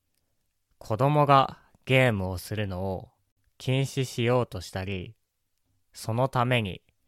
子供がゲームをするのを禁止しようとしたり、そのために